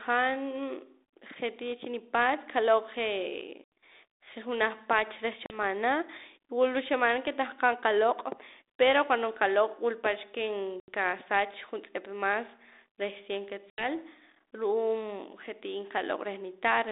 han je'tii chi nipaat qaloq' jee' je' junaj pach reh xamaana wul xamaana ke tahqa' qaloq' pero cuando nqaloq' wul pach ken nkasach juntz'ep mas reh cien quetzal ru'uum je'tii nqaloq' reh nitaat